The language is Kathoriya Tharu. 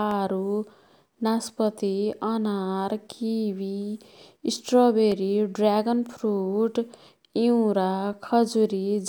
आरु, नास्पति, अनार, किवी, स्ट्राबेरी, ड्रागन फ्रुट, इउरा, खजुरी,